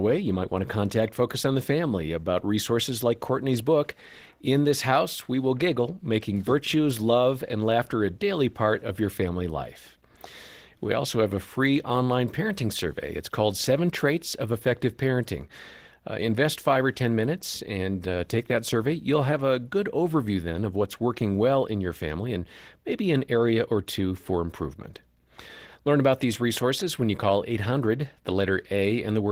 way, you might want to contact Focus on the Family about resources like Courtney's book in this house, we will giggle, making virtues, love, and laughter a daily part of your family life. We also have a free online parenting survey. It's called Seven Traits of Effective Parenting. Uh, invest five or 10 minutes and uh, take that survey. You'll have a good overview then of what's working well in your family and maybe an area or two for improvement. Learn about these resources when you call 800, the letter A, and the